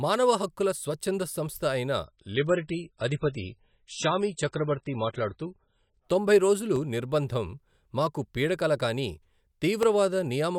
మానవ హక్కుల స్వచ్ఛంద సంస్థ అయిన లిబర్టీ అధిపతి షామీ చక్రబర్తి మాట్లాడుతూ, తొంభై రోజులు నిర్బంధం, మాకు పీడకల కానీ తీవ్రవాద నియామకుడి